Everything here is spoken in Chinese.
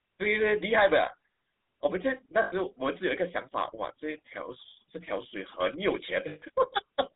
对对，厉害吧？我们这那时我们只有一个想法，哇，这一条水这条水很有钱，